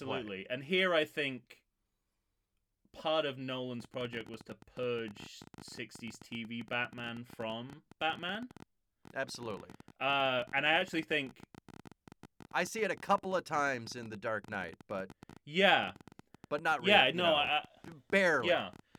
absolutely. And here I think part of Nolan's project was to purge 60s TV Batman from Batman. Absolutely. Uh, and I actually think I see it a couple of times in The Dark Knight, but yeah, but not really. Yeah, no, know, I, barely. Yeah.